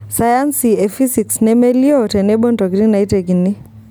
Sayansi e fisics nemelioo tenebo ntokitin naitekini.